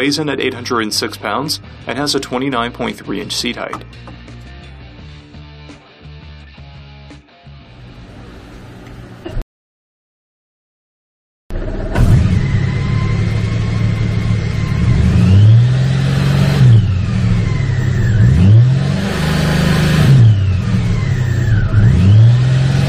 weighs in at 806 pounds and has a 29.3 inch seat height.